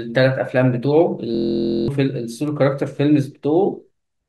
بالثلاث افلام بتوعه فيل... السولو كاركتر فيلمز بتوعه